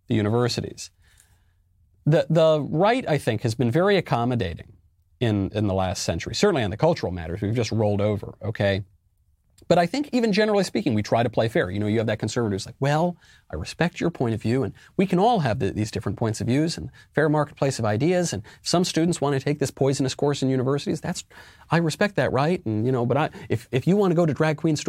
the universities. The, the right, I think, has been very accommodating in, in the last century, certainly on the cultural matters. We've just rolled over, okay? But I think even generally speaking, we try to play fair. You know, you have that conservative who's like, well, I respect your point of view, and we can all have the, these different points of views and fair marketplace of ideas. And if some students want to take this poisonous course in universities, that's I respect that, right? And you know, but I, if if you want to go to drag queen